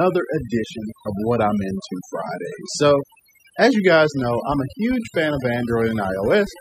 edition of What I'm Into Friday. So, as you guys know, I'm a huge fan of Android and iOS,